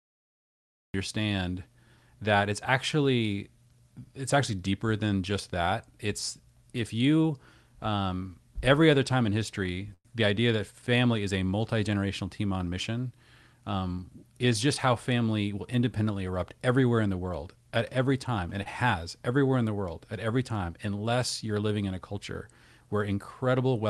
understand that it's actually it's actually deeper than just that. It's if you um, every other time in history, the idea that family is a multi generational team on mission um, is just how family will independently erupt everywhere in the world at every time, and it has everywhere in the world at every time, unless you're living in a culture where incredible